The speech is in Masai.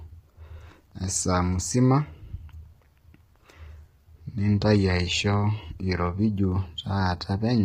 lisaa mzima, nintayu aisho iropiju taata penyo